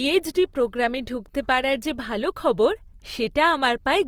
PhD প্রোগ্রামে ঢুকতে পারার যে ভালো খবর, সেটা আমার পায়ে